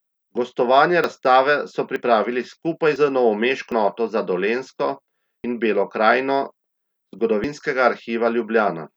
Gostovanje razstave so pripravili skupaj z novomeško Enoto za Dolenjsko in Belo krajino Zgodovinskega arhiva Ljubljana.